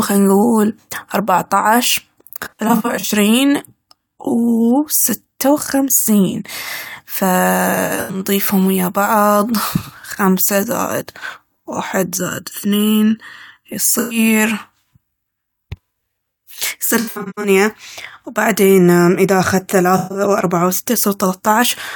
خنقول أربعطعش، ثلاثة وعشرين، وستة وخمسين. فنضيفهم ويا بعض، خمسة زائد واحد زائد ثنين، يصير- يصير ثمانية. وبعدين اذا اخذت ثلاثة وأربعة وستة يصير ثلطعش،